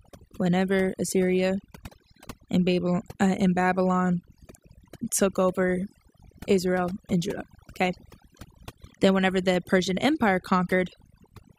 whenever Assyria and Babylon, uh, and Babylon took over Israel and Judah. Okay. Then, whenever the Persian Empire conquered